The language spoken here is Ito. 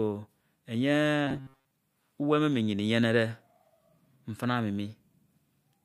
ofo enye, uwem emi nnyin unyenede mfin emi